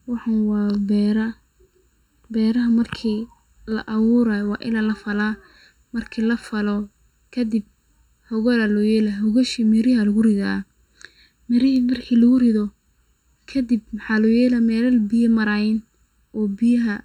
Waxan waa beera, beeraha markii laa abuurayo waa ila lafalaa marki laafalo kadib hogal aya loo yela, hogashi mir8hi aa lugu ridaa, mirihi marki lugu rido kadib maxa loo yela mela biya marayiin oo biyaha